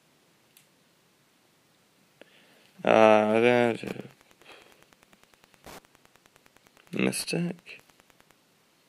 Uh, mistake.